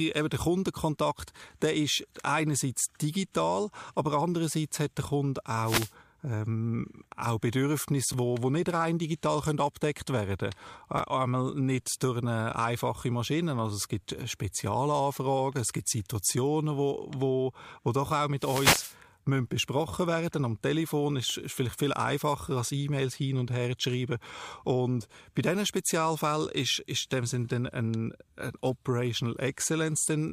eben der Kundenkontakt. Der ist einerseits digital, aber andererseits hat der Kunde auch ähm, auch Bedürfnisse, wo, wo nicht rein digital können abdeckt werden können. Äh, einmal nicht durch eine einfache Maschine, also es gibt Spezialanfragen, es gibt Situationen, wo, wo, wo doch auch mit uns müssen besprochen werden. Am Telefon ist es vielleicht viel einfacher, als E-Mails hin und her zu schreiben. Und bei diesen Spezialfällen ist, ist dem Sinn dann ein, ein Operational Excellence dann